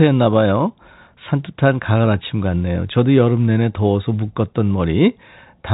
커트했나봐요. 산뜻한 가을 아침 같네요. 저도 여름 내내 더워서 묶었던 머리,